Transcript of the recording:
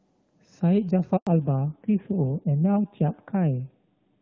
Syed Jaafar Albar Chris Ho and Lau Chiap Khai